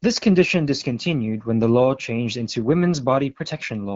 This condition discontinued when the law changed into Women's Body Protection Law.